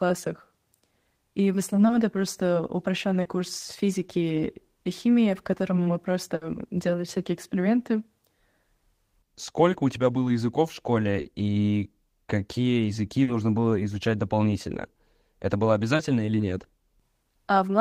классах. И в основном это просто упрощенный курс физики и химии, в котором мы просто делали всякие эксперименты. Сколько у тебя было языков в школе и какие языки нужно было изучать дополнительно? Это было обязательно или нет? А в